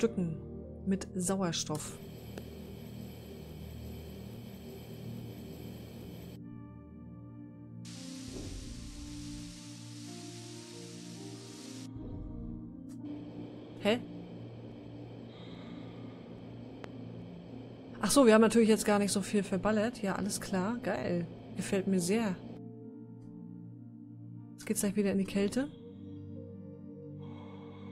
bestücken mit Sauerstoff. Hä? Ach so, wir haben natürlich jetzt gar nicht so viel verballert. Ja, alles klar. Geil. Gefällt mir sehr. Jetzt geht's gleich wieder in die Kälte.